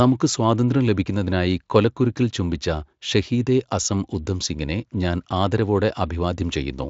നമുക്ക് സ്വാതന്ത്ര്യം ലഭിക്കുന്നതിനായി കൊലക്കുരുക്കിൽ ചുംബിച്ച ഷഹീദെ അസം ഉദ്ധം സിങ്ങിനെ ഞാൻ ആദരവോടെ അഭിവാദ്യം ചെയ്യുന്നു.